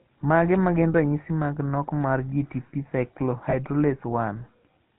Mage magin ranyisi mag nok mar GTP cyclohydrolase I?